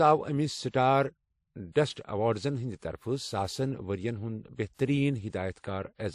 آو أمِس Stardust اٮ۪وارڑزن ہِنٛدِ طرفہٕ 'ساسن ؤرۍین ہنٛد بہتٔریٖن ہٮ۪دایت کار'